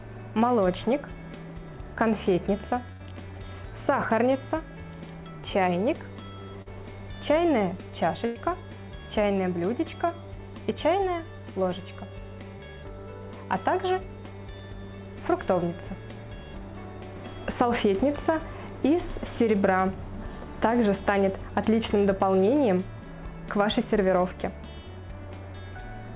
молочник, конфетница, сахарница, чайник, чайная чашечка, чайное блюдечко и чайная ложечка, а также фруктовница, салфетница из серебра также станет отличным дополнением к вашей сервировке.